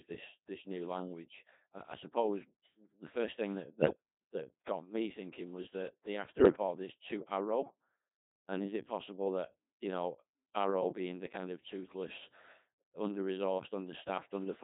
this this new language i, I suppose the first thing that, that that got me thinking was that they have to report this to AARO and is it possible that you know AARO being the kind of toothless under-resourced understaffed underfunded